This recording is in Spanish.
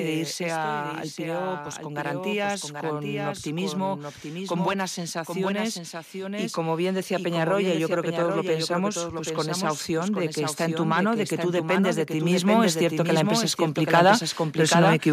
eh, esto y de irse al Pireo pues, con garantías, con optimismo, con buenas sensaciones y como bien decía Peñarroya, yo creo que todos lo pensamos, pues con esa opción de que está en tu mano, de que tú dependes de ti mismo. Es cierto que la empresa es complicada, pero si no me